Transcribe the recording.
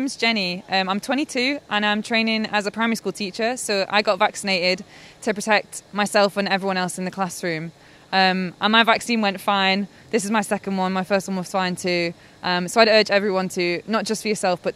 Jenny. Um, I'm 22 and I'm training as a primary school teacher, so I got vaccinated to protect myself and everyone else in the classroom. Um, and my vaccine went fine. This is my second one, my first one was fine too. Um, so I'd urge everyone to, not just for yourself, but